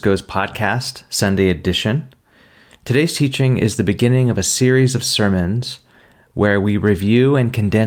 podcast, Sunday edition. Today's teaching is the beginning of a series of sermons where we review and condense